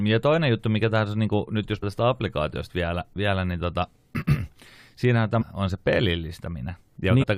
Mm, ja toinen juttu, mikä tässä niin kuin, nyt jos tästä applikaatiosta vielä, vielä niin tota, siinä on tämmöinen on se pelillistäminen, joka niin, niin totta